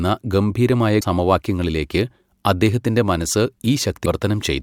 ഗംഭീരമായ സമവാക്യങ്ങളിലേക്ക് അദ്ദേഹത്തിന്റെ മനസ്സ് ഈ ശക്തികളെ വിവർത്തനം ചെയ്തു.